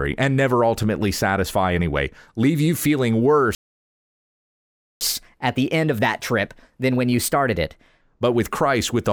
and never ultimately satisfy anyway. Leave you feeling worse at the end of that trip than when you started it. But with Christ, with the